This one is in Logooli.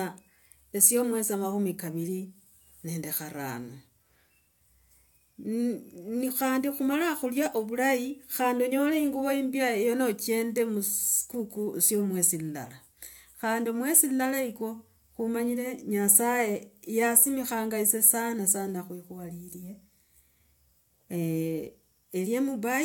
syo mwesi amakhumi kaviri nende kharano. Nikhandi khumala khulia, ovulayi khandi onyole yinguvo imbya ya nochende musiku kuu syo omwesi lulala. Khandi mwesi lulala yakwo, khumanyila nyasaye yasimikhanga ese sana. Sanasana khuikhuva lilye, erie mubible,